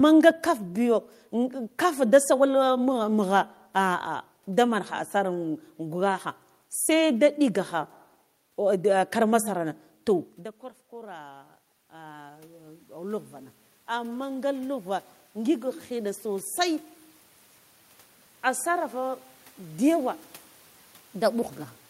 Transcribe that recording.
nga kaf biyo kafe da sawal mugh a ah damankha asara in gughaka seda ɗigagha karan masarana to da korfe kora ah lugvana amma nga lugva ngik khiɗa sosai asarafa dryewa da bughga